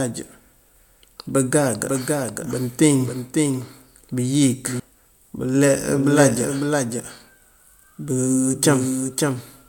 bëŋáaŋ, bëntíin, bëyíin, bëlaj, bëcám,